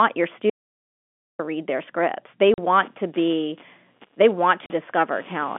your students. to read their scripts. They want to be they want to discover talent